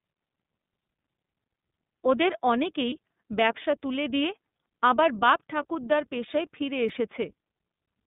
ওদের, অনেকেই ব্যবসা তুলে দিয়ে, আবার, বাপঠাকুর্দ্দার পেশায় ফিরে এসেছে